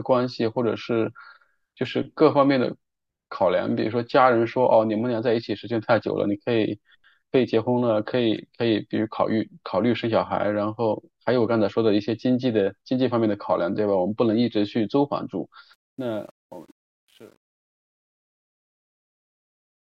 关系或者是就是各方面的考量，比如说家人说哦你们俩在一起时间太久了，你可以可以结婚了，可以可以比如考虑考虑生小孩，然后还有我刚才说的一些经济的经济方面的考量，对吧？我们不能一直去租房住，那我们是。